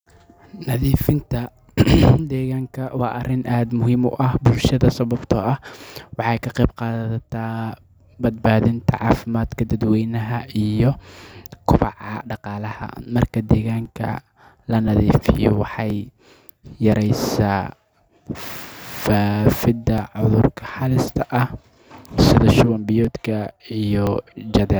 Nadiifinta deegaanka waa arrin aad muhiim u ah bulshada, sababtoo ah waxay ka qayb qaadataa badbaadinta caafimaadka dadweynaha iyo kobaca dhaqaalaha. Marka deegaanka la nadiifiyo, waxay yareysaa faafinta cudurro xaalisteed ah sida shoonbiyadka iyo